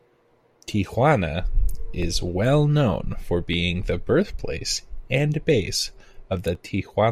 Tijuana is well known for being the birthplace and base of the Tijuana